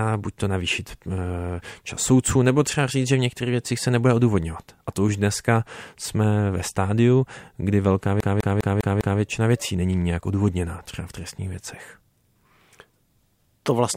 buď to navýšit eh, čas soudců, nebo třeba říct, že v některých věcích se nebude odůvodňovat. A to už dneska jsme ve stádiu, kdy velká většina věcí není nějak odůvodněná, třeba v trestních věcech. To vlastně